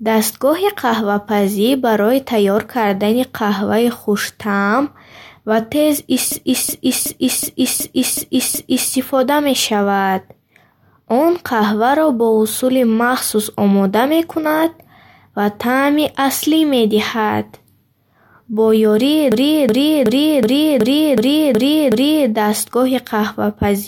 Дастгоҳи қаҳвапазӣ барои тайёр кардани қаҳваи хуштамъ ва тез истифода мешавад. Он қаҳваро бо усули махсус омода мекунад ва таъми аслӣ медиҳад. Бо ёрии дастгоҳи қаҳвапазӣ